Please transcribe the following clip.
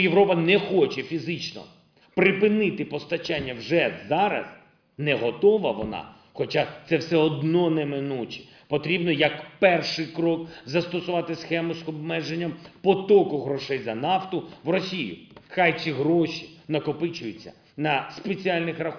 Європа не хоче фізично припинити постачання вже зараз, не готова вона, хоча це все одно неминуче. Потрібно як перший крок застосувати схему з обмеженням потоку грошей за нафту в Росію. Хай ці гроші накопичуються на спеціальних